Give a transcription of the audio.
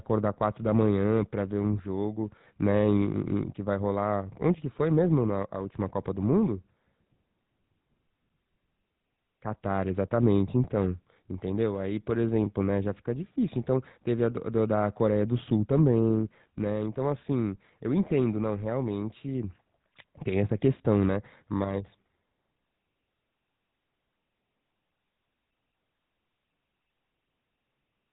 acordar quatro da manhã pra ver um jogo, né? em- em- que vai rolar. Onde que foi mesmo na a última Copa do Mundo? Catar, exatamente. Então, entendeu? Aí, por exemplo, né, já fica difícil. Então, teve a do- do- da Coreia do Sul também, né? Então, assim, eu entendo, não, realmente tem essa questão, né? Mas,